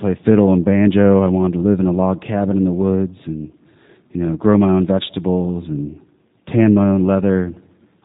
play fiddle and banjo, I wanted to live in a log cabin in the woods and, you know, grow my own vegetables and tan my own leather,